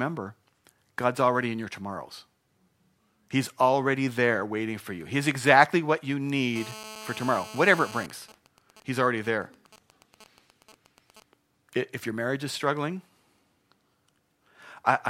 remember God's already in your tomorrows. He's already there waiting for you. He's exactly what you need for tomorrow, whatever it brings. He's already there. If your marriage is struggling, I, I